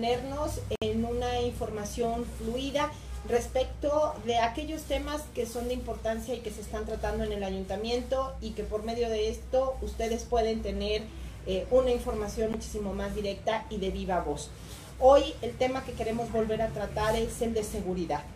mantenernos en una información fluida respecto de aquellos temas que son de importancia y que se están tratando en el ayuntamiento y que por medio de esto ustedes pueden tener eh, una información muchísimo más directa y de viva voz. Hoy el tema que queremos volver a tratar es el de seguridad